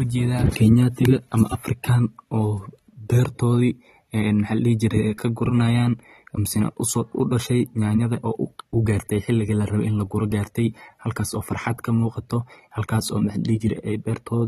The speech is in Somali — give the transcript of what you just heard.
jeedaa Kenyan-tiga ama Afrikaan-ka, gaar ahaan beertoodii ee ka guranyay ama u dhashay yanyada (yaanyada), kuwaas oo gartey xilliga laga rabay. Waxaa ka muuqata farxad, waxayna beertooda